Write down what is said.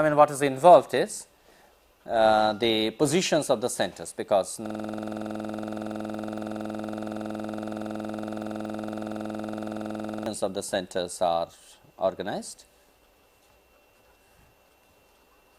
mean what is involved is uh, the positions of the centers because positions of the centers are organized.